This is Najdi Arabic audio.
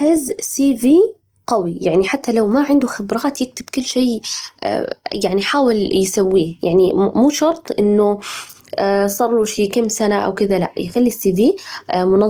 سي في قوي، يعني حتى لو ما عنده خبرات، يكتب كل شيء يعني حاول يسويه، يعني مو شرط إنه صار له كم سنة أو كده، لا، يخلي السي في منظم،